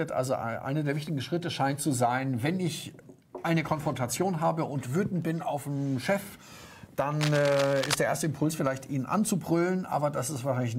Also äh, einer der wichtigen Schritte scheint zu sein, wenn ich eine Konfrontation habe und wütend bin auf den Chef, dann äh, ist der erste Impuls vielleicht, ihn anzubrüllen, aber das ist wahrscheinlich